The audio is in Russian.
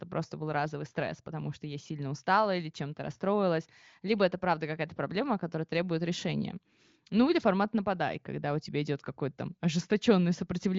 просто был разовый стресс, потому что я сильно устала или чем-то расстроилась, либо это правда какая-то проблема, которая требует решения. Ну или формат «нападай», когда у тебя идет какое-то там ожесточенное сопротивление